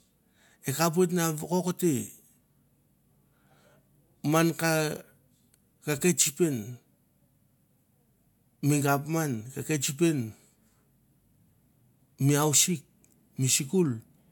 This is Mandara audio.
e kapoit na vokokte man ka ketspren mi gapman ka ketsipien mi ausik mi sikul,